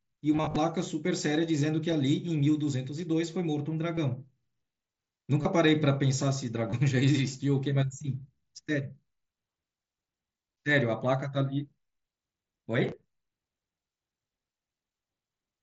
e uma placa super séria dizendo que ali, em 1202, foi morto um dragão. Nunca parei para pensar se dragão já existiu ou o quê, mas assim, sério, sério, a placa tá ali. Oi?